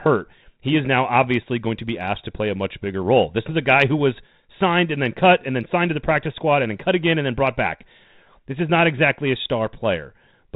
hurt. He is now obviously going to be asked to play a much bigger role. This is a guy who was signed and then cut and then signed to the practice squad and then cut again and then brought back. This is not exactly a star player, but